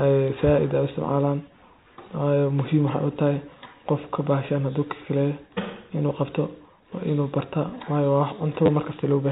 ay uga daweeyaan xanuunada